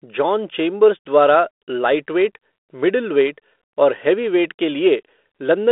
John Chambers द्वारा lightweight, middleweight और heavyweight के लिए लंदन